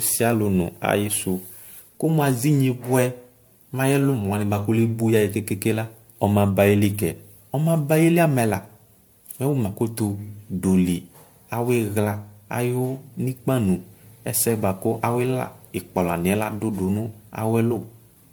sialʋ nʋ ayisʋ kʋ mʋ azarnye bʋɛ mayɛ lʋmɔ wani kʋ lebʋ yayɛ kekeke la ɔmaba ayile kɛ ɔmaba ayili amɛla mɛ wʋnakutu doli aurxla nawʋ ikpa nʋ ɛsɛ bʋakʋ aurla ikpɔ laniɛ ladu dʋni awɛlʋ